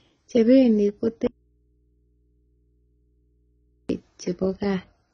Chebeny kotegemeane chebo gaa